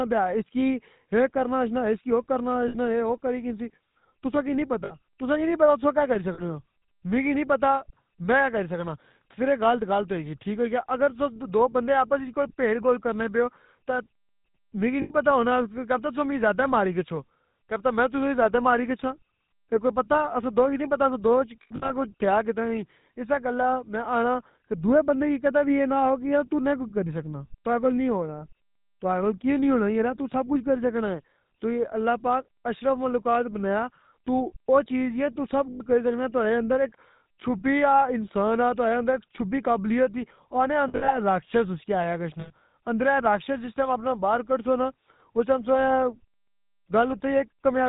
پیا۔ اس کی اے کرنا اچھنا اس کی او کرنا اچھنا۔ اے او کرنی گھنسی۔ توساں کی نیں پتہ۔ توساں کی نیں پتہ توساں کہ کری سکنے او۔ مکی نیں پتہ میں کہ کری سکناں۔ فر اے غلط غلط ہوئگئی۔ ٹھیک ہو گیا۔ اگر تُساں دو بندے آپس اچ کوئی پھیڑ گول کرنے پے او تہ میکی نیں پتہ ہونا کیا پتہ زیادہ ماری گچھو۔ کیا پتہ میں تساں کی زیادہ ماری گچھاں۔ اے کوئی پتہ؟ اساں دوئ کی نیں پتہ۔ اساں دووے اچ کتنا کوئی تھیا کتنا نیں۔ اسے گلّے میں آنا کہ دوئے بندے کی کدے وی اے نہ آہو کہ یار تو نے کج کری سکناں۔ تواڑے کول نیں ہونا۔ تواڑے کول کیاں نیں ہونا یرا تو سب کج کری سکنیں۔ تکی اللہ پاک اشرف ال مخلوقات بنایا۔ تو او چیز یے تو سب کری سکناں تاڑے اندر ایک چھپی آ انسان آ۔ تاڑے اندر ایک چھپی ہوئی قابلیت دی۔ او آہنے اندرے ایک راکشس اس کی آخیا کشنا۔ اندرے نہ راکشس جس ٹیم اپنا باہر کڈسو ناں، اس ٹیم گل تھئ اے کامیابی